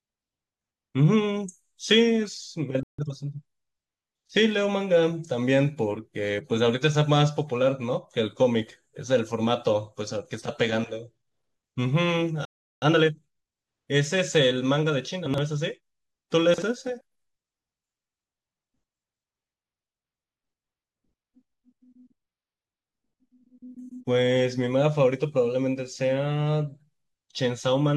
Ujú, Sí, es, me late bastante. Sí, leo manga también porque pues ahorita está más popular, ¿no? Que el cómic. Es el formato, pues, al que está pegando. Ujú, ándale. Ese es el manga de China, ¿no es así? ¿Tú lees ese? Pues mi manga favorito probablemente sea Chainsaw Man.